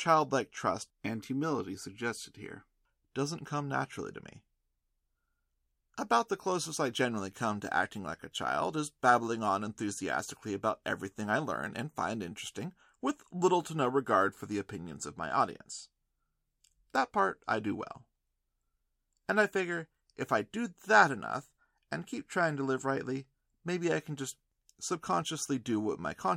childlike trust and humility suggested here doesn't come naturally to me. About the closest I generally come to acting like a child is babbling on enthusiastically about everything I learn and find interesting, with little to no regard for the opinions of my audience. That part I do well. And I figure if I do that enough and keep trying to live rightly, maybe I can just subconsciously do what my